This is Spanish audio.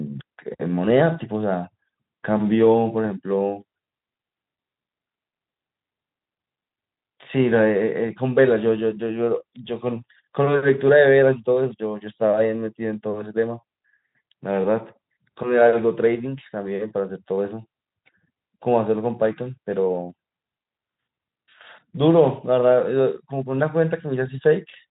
en moneda, tipo, o sea, cambio, por ejemplo. Sí, no, eh, eh, con velas, yo, yo, yo, yo, yo con, con la lectura de velas y todo eso, yo, yo estaba bien metido en todo ese tema, la verdad. Con el algo trading también para hacer todo eso, como hacerlo con Python, pero duro, la verdad, eh, como con una cuenta que me hice así fake,